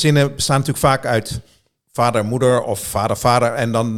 Gezinnen bestaan natuurlijk vaak uit vader, moeder of vader, vader en